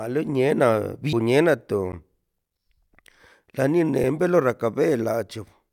Nale nienaꞌ bi kwinienaꞌ to anine mbelorakabela chiu.